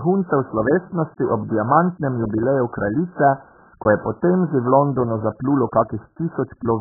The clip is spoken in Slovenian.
vrhuncev slovesnosti ob diamantnem jubileju kraljice, ko je po Temzi v Londonu zaplulo kakih tisoč